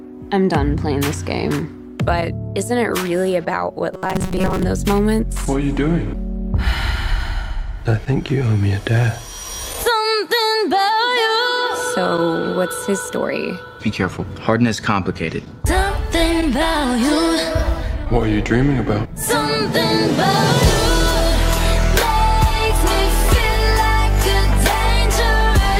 I'm done playing this game. But isn't it really about what lies beyond those moments? What are you doing? I think you owe me a dare. So, what's his story? Be careful. Hardin is complicated. Something about you. What are you dreaming about? Something about